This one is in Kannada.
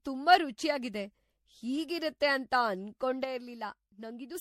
ತುಂಬಾ ರುಚ್ಯಾಗಿದೆ, ಹೀಗಿರತ್ತೆ ಅಂತ ಅನ್ಕೊಂಡೇ ಇರ್ಲಿಲ್ಲ. ನಂಗಿದು